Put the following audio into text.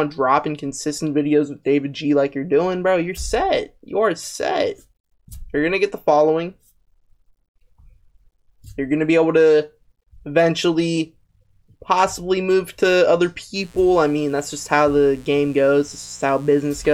dropping consistent videos with David G like you're doing, bro, you're set. You are set. You're gonna get the following. You're gonna be able to eventually possibly move to other people. I mean, that's just how the game goes. This is how business